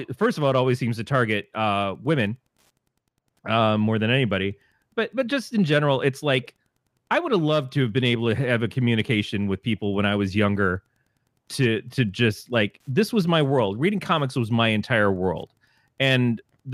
first of all it always seems to target uh, women uh, more than anybody, but but just in general, it's like I would have loved to have been able to have a communication with people when I was younger to to just like this was my world. Reading comics was my entire world. And